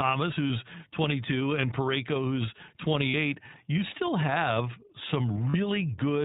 Thomas, who's 22, and Parayko, who's 28. You still have some really good